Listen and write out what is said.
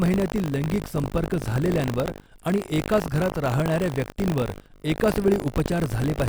महिन्यातील लैंगिक संपर्क झालेल्यांवर आणि एकाच घरात राहणाऱ्या व्यक्तींवर एकाच वेळी उपचार झाले